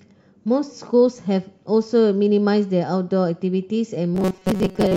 most schools have also minimised their outdoor activities and moved physical